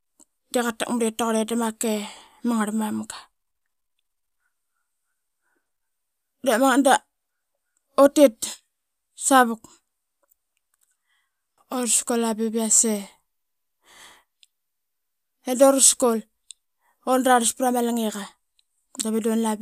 de qatakmat taqurl i da make ma ngrl mamga. De magat da utit savuk, ura skul a ba i yase idu raskul i unrarlas prama langiqa davi dura